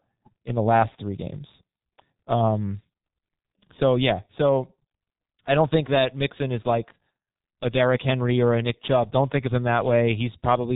in the last three games. Um, so, yeah. So I don't think that Mixon is like a Derrick Henry or a Nick Chubb. Don't think of him that way. He's probably,